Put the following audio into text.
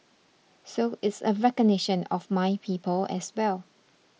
so it's a recognition of my people as well